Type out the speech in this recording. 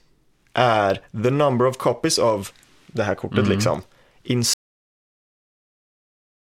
är the number of copies av det här kortet mm. liksom installed.